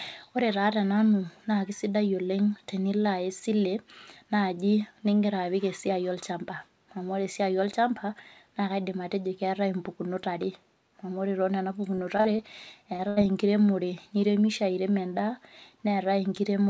Ore taa tenanu naa kesidai oleng' tenilo aya esile naaji nigira apik esiai olchamba. Amu ore esiai olchamba naa kaidim atejo keetai imbukunot are, amu ore toonena pukunot are, eetai enkiremore niremisho airem endaa, neetai enkiremore